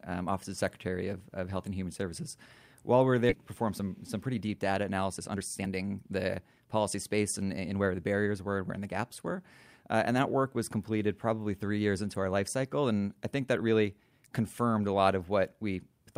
um, Office of Secretary of, of Health and Human Services. While we were there, perform some some pretty deep data analysis, understanding the policy space and, and where the barriers were and where the gaps were. Uh, and that work was completed probably three years into our life cycle. And I think that really confirmed a lot of what we